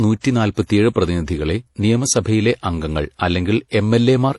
നൂറ്റി നാല്പത്തിയേഴ് പ്രതിനിധികളെ നിയമസഭയിലെ അംഗങ്ങൾ അല്ലെങ്കിൽ എംഎൽഎമാർ